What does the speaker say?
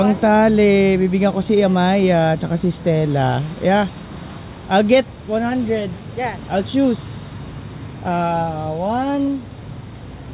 Pangtali, bibigyan ko si Amaya at si Stella. Yeah. I'll get 100. Yeah. I'll choose. Uh, one,